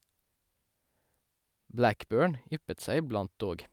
Blackburn yppet seg iblant, dog.